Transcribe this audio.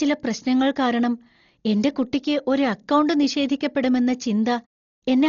ചില പ്രശ്നങ്ങൾ കാരണം എന്‍റെ കുട്ടിക്ക് ഒരു അക്കൗണ്ട് നിഷേധിക്കപ്പെടുമെന്ന ചിന്ത എന്നെ